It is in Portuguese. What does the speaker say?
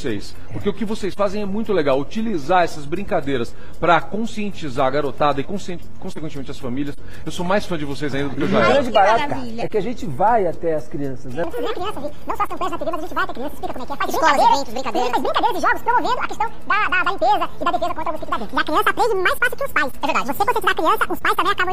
vocês. É. Porque o que vocês fazem é muito legal. Utilizar essas brincadeiras para conscientizar a garotada e, consequentemente, as famílias. Eu sou mais fã de vocês ainda do que eu já O grande barato é que a gente vai até as crianças, né? Não precisa uhum. nem a criança vir não só as campanhas na TV, mas a gente vai até a criança, explica como é que é, faz Escolas, brincadeiras. eventos, brincadeiras. A gente faz brincadeiras e jogos promovendo a questão da, da, da, limpeza e da defesa contra o mosquito da dengue. E a criança aprende mais fácil que os pais. É verdade. Você conscientizar a criança, os pais também acabam